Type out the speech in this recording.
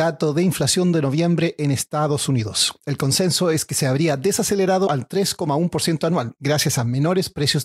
dato de inflación de noviembre en Estados Unidos. El consenso es que se habría desacelerado al 3,1% anual, gracias a menores precios